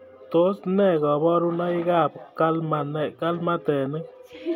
Tos ne koborunaikab kalmanetik